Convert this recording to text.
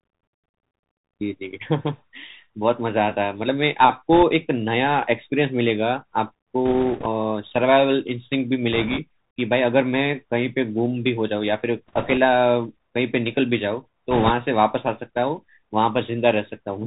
जी जी बहुत मजा आता है मतलब मैं आपको एक नया एक्सपीरियंस मिलेगा आपको सर्वाइवल इंस्टिंक्ट भी मिलेगी कि भाई अगर मैं कहीं पे गुम भी हो जाऊँ या फिर अकेला कहीं पे निकल भी जाऊँ तो वहां से वापस आ सकता हूँ वहां पर जिंदा रह सकता हूँ